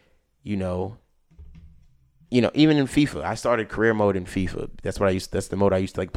you know, you know, even in FIFA, I started career mode in FIFA. That's what I used. That's the mode I used to like